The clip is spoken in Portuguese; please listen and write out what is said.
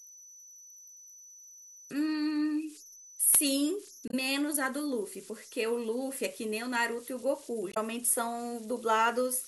Hum, Sim, menos a do Luffy, porque o Luffy é que nem o Naruto e o Goku, geralmente são dublados